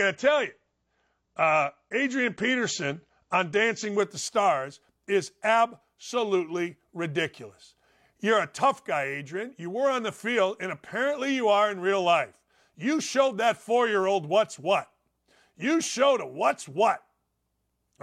got to tell you, uh, Adrian Peterson on Dancing with the Stars is absolutely ridiculous. You're a tough guy, Adrian. You were on the field, and apparently you are in real life. You showed that four year old what's what. You showed a what's what.